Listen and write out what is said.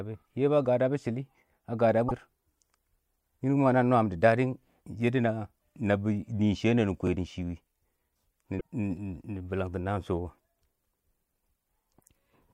a shɪrr, nɪn ma na nwan nɪman nɪɪn shɪyɛ nanɪ kwɛdʊ ɪng shɪ wɪ, nɪ bɪlangtɔ naan shɔ wɔ.